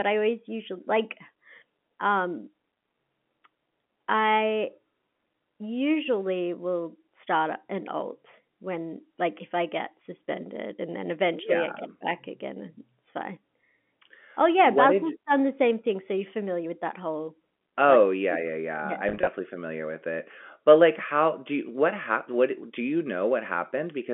I always usually like um I usually will start an alt when like if I get suspended and then eventually yeah. I get back again, it's fine. Oh yeah, what Basil's done the same thing, so you're familiar with that whole. Oh like, yeah, yeah, yeah, yeah, I'm definitely familiar with it. But like, how do you, what happened? What do you know what happened? Because